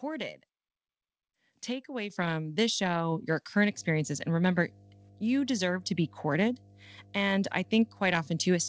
courted. Take away from this show your current experiences and remember you deserve to be courted. And I think quite often, too, especially